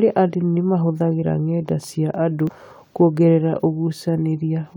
a ndini nĩ mahũthagĩra ng’enda cia andũ kuongerera ũgucanĩria